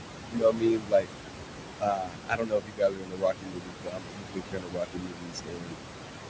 You know what I mean? Like uh, I don't know if you guys are into Rocky movies, but I'm, I'm a big fan of Rocky movies. And